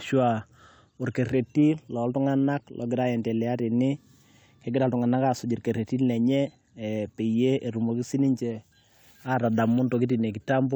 ashua orkerreti loltung'anak logira aendelea tene kegira iltung'anak asuj orkerreti lenye eh, peyie etumoki sininche atadamu ntokitin e kitambo